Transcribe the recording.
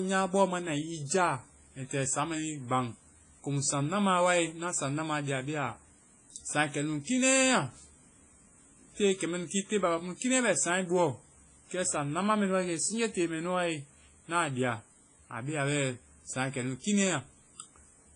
nyama bɔɔ ma na i jaa. Kɛ saŋ mɛ nui baŋ. Komu saŋ nama wae, na saŋ namaa lia a be ya saŋɛ kɛnu kiinɛi ya. Tee kɛ nu. Te baba mu nu kiinɛi bɛ saŋɛ buɔ, kɛ saŋ nama mɛ nu wae, sinje te mɛ nu wae naa lia a be ya saŋɛ kɛnu kiinɛi ya.